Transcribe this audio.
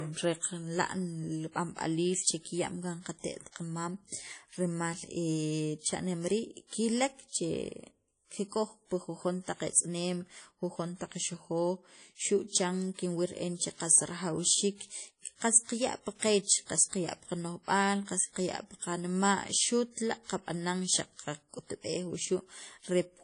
reqla'n li b'anb'aliil che kiyam kaan qate't qamam rimal cha'nem rii' kilek che kikoj pi jujon taq etz'eneem, jujon taq xojoj, xu' chan kinwil re'en che qas rajawxiik qas qaya' pi qeech, qas qaya' pi qano'jb'aal pi qanma' xu't la', xaq qak'utb'ej wuxu' re